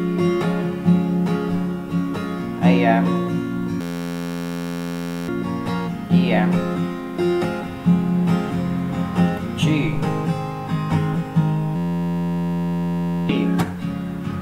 Am. Em. G. C.